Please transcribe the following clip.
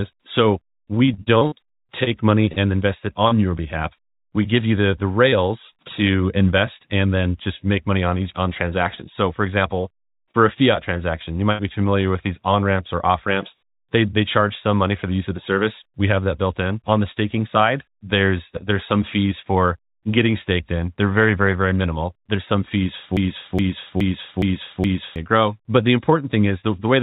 is. So we don't take money and invest it on your behalf we give you the the rails to invest and then just make money on each on transactions. So for example, for a fiat transaction, you might be familiar with these on ramps or off ramps. They they charge some money for the use of the service. We have that built in. On the staking side, there's there's some fees for getting staked in. They're very, very, very minimal. There's some fees for it grow. But the important thing is the, the way that